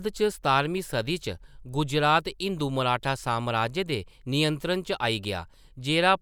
इच सतारमीं सदी च, गुजरात हिंदू मराठा साम्राज्य दे नियंत्रण च आई गेआ, जेह्‌‌ड़ा